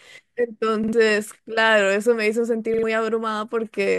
Entonces, claro, eso me hizo sentir muy abrumada porque